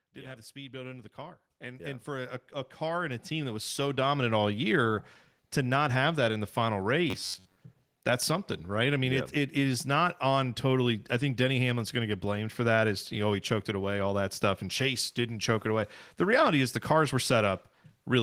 didn't yep. have the speed built into the car. And yep. and for a, a car and a team that was so dominant all year to not have that in the final race, that's something, right? I mean, it, it is not on totally. I think Denny Hamlin's going to get blamed for that. Is you know he choked it away, all that stuff, and Chase didn't choke it away. The reality is the cars were set up really